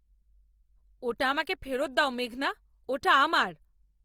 ওটা আমাকে ফেরত দাও, মেঘনা। ওটা আমার!